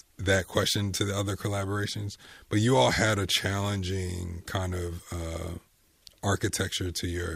that question to the other collaborations, but you all had a challenging kind of uh, architecture to your